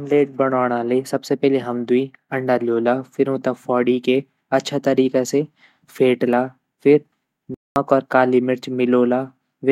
अमलेट बणोंणा ले सबसे पैली हम द्वि अण्डा ल्योला फिर ऊँ त फ़्वोडी के अच्छा तरीक़ा से फ़ेट ला फिर नमक और काली मिर्च मिलोला